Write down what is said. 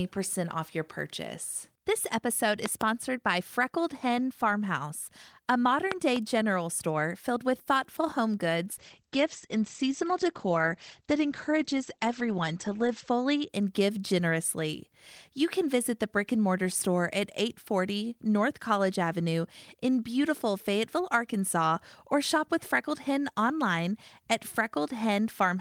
20% off your purchase. This episode is sponsored by Freckled Hen Farmhouse, a modern day general store filled with thoughtful home goods, gifts, and seasonal decor that encourages everyone to live fully and give generously. You can visit the brick and mortar store at 840 North College Avenue in beautiful Fayetteville, Arkansas, or shop with Freckled Hen online at